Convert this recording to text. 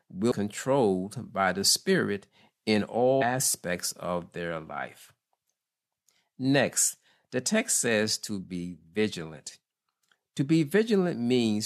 will controlled by the Spirit in all aspects of their life. Next, the text says to be vigilant. To be vigilant means